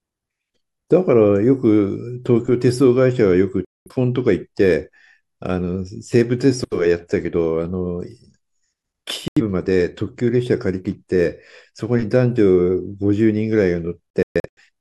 だからよく東京鉄道会社はよくコンとか行ってあの西武鉄道がやってたけどあの秩父まで特急列車借り切ってそこに男女50人ぐらいが乗って